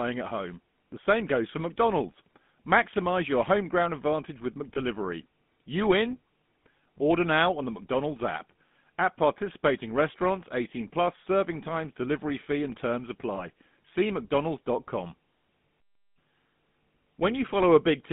playing at home. The same goes for McDonald's. Maximise your home ground advantage with McDelivery. You in? Order now on the McDonald's app. At participating restaurants, 18 plus, serving times, delivery fee, and terms apply. See McDonald's.com. When you follow a big